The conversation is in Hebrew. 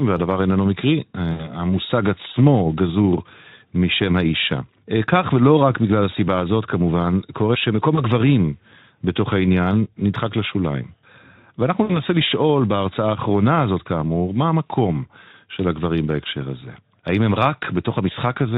והדבר איננו מקרי. אה, המושג עצמו גזור משם האישה. אה, כך, ולא רק בגלל הסיבה הזאת כמובן, קורה שמקום הגברים בתוך העניין נדחק לשוליים. ואנחנו ננסה לשאול בהרצאה האחרונה הזאת, כאמור, מה המקום של הגברים בהקשר הזה. האם הם רק, בתוך המשחק הזה,